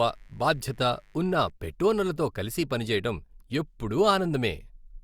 బాధ్యత ఉన్న పెట్ ఓనర్లతో కలిసి పనిచేయడం ఎప్పుడూ ఆనందమే.